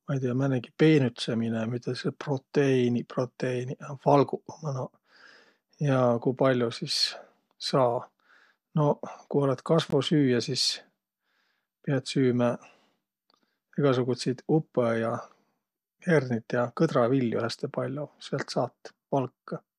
Ma ei tiiäq, määnegi peenütsemine um, üteldäs et proteiiniq, proteiiniq. A valguq ummaq naaq! Ja ku pall'o sis saa? No ku olõt kasvosüüjä, sis piät süümä egäsugutsit upõ ja hernit ja kõdraviljo häste pall'o. Säält saat valkõ.